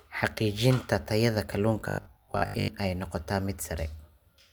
Xaqiijinta tayada kalluunka waa in ay noqotaa mid sare.